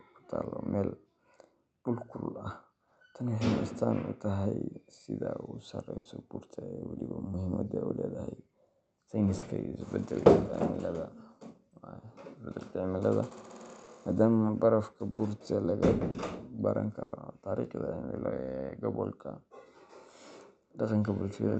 ku taallo meel dhul kulul ah. Tani waxay astaan u tahay siduu u sarreeyo buurta, iyo weliba muhiimadda ay u leedahay sayniska iyo isbeddelka cimilada, maadaama barafka buurta laga baran karo taariikhda cimilo ee gobolka. Dhaqanka bulshada